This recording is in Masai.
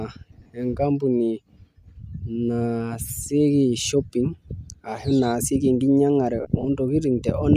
enkampuni naasieki shopping ashu naasieki enkinyang'are oo ntokiting te